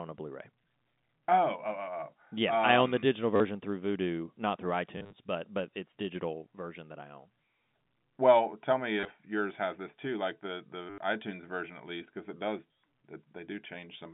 own a Blu-ray. Oh, oh, oh, oh. Yeah, um, I own the um, digital version through Vudu, not through iTunes, but but it's digital version that I own. Well, tell me if yours has this too, like the the iTunes version at least, because it does. They do change some